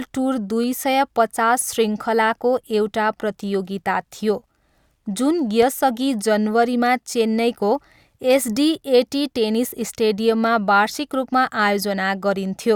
Tour दुई सय पचास शृङ्खलाको एउटा प्रतियोगिता थियो जुन यसअघि जनवरीमा चेन्नईको एसडिएटी टेनिस स्टेडियममा वार्षिक रूपमा आयोजना गरिन्थ्यो।